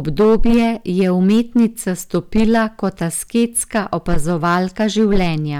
obdobje je umetnica stopila kot asketska opazovalka življenja.